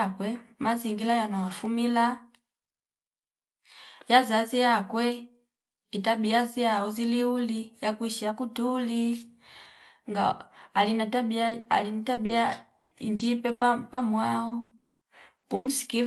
yakwe mazingila yano yafumila yazazi yakwe itabia ziya wozi liyuli yakushu yakutuli ngaa ali na tabia alin tabia injipe pam- pamwao umsikivu